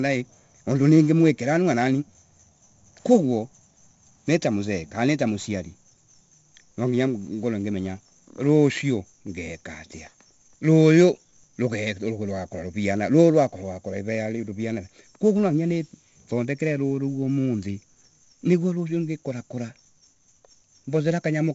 undu ningimwikira ni anani. Koguo nita muthee kaa nita muciari, nwanginya ngorwe ngimenya rucio ngeka atya. Ruyu rugakorwa rurania atia ruyurugako rwaruramia. Koguo nwanginya nithondekere ruu ruo umothe niguo rucio ngikurakura mbociera kanyamu